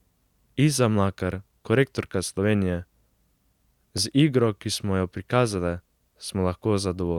Iza Mlakar, korektorka Slovenije: 'Z igro, ki smo jo prikazale, smo lahko zadovoljne.